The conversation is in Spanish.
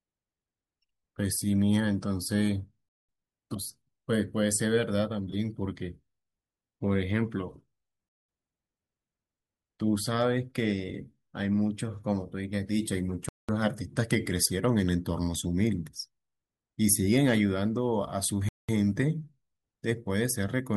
Pues sí, mía, entonces, pues, pues puede ser verdad también, porque, por ejemplo, Tú sabes que hay muchos, como tú ya has dicho, hay muchos artistas que crecieron en entornos humildes y siguen ayudando a su gente después de ser